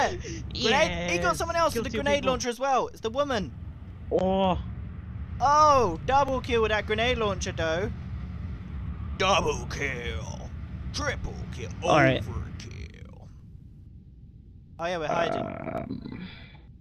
yeah. He got someone else with a grenade people. launcher as well. It's the woman. Oh. Oh, double kill with that grenade launcher though. Double kill. Triple kill. All Overkill. Right. Oh yeah, we're hiding. Um...